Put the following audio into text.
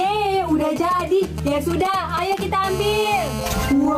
Ya sudah, ayo kita ambil.